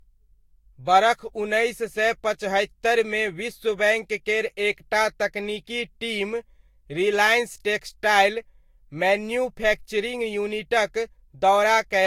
बरख उन्नैस सय पचहत्तरिमे विश्व बैङ्क केर एक टा तकनीकी टीम 'रिलायंस टेक्सटाइल' मैन्युफैक्चरिङ्ग यूनिटक दौरा